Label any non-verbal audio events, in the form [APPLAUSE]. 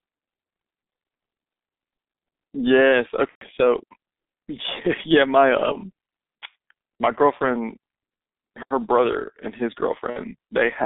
Yes. Okay. So [LAUGHS] yeah, my um my girlfriend, her brother and his girlfriend, they